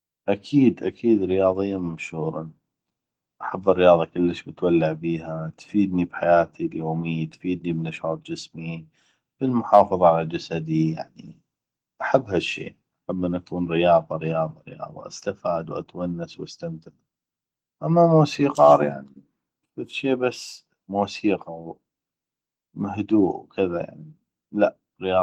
اكيد اكيد رياضي مشهور احب الرياضه كلش متولع بيها تفيدني بحياتي اليومي تفيدني بنشاط جسمي بالمحافظه على جسدي يعني احب هالشي احب انو اكون رياضة رياضه رياضه استفاد واتونس واستمتع اما موسيقار يعني فدشي بس موسيقى وهدوء وكذا يعني لا